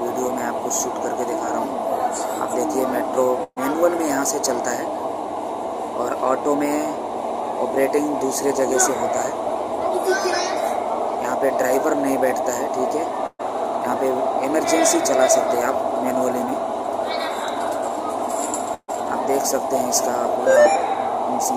video मैं आपको shoot करके दिखा रहा हूँ आप देखिए मेट्रो मैनुअल में यहाँ से चलता है और ऑटो में ऑपरेटिंग दूसरे जगह से होता है यहाँ पे ड्राइवर नहीं बैठता है ठीक है यहाँ पे इमरजेंसी चला सकते हैं आप मैनुअली में देख सकते हैं इसका पूरा मौसम